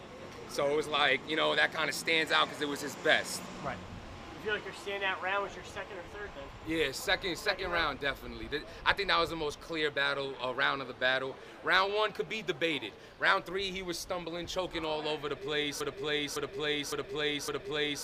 So it was like, you know, that kind of stands out because it was his best. Right feel like your standout round was your second or third then? Yeah, second second, round, round, definitely. I think that was the most clear battle uh, round of the battle. Round one could be debated. Round three, he was stumbling, choking all over the place.